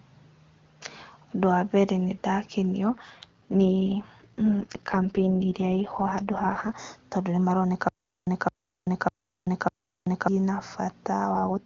Ũndũ wa mbere, nĩndakenio nĩ kambĩini ĩrĩa ĩho handũ haha tondũ nĩ maroneka na bata wa